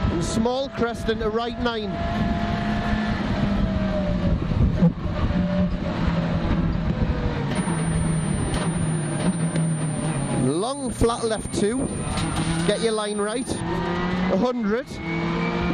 small crest into right nine. Long flat left two, get your line right, 100.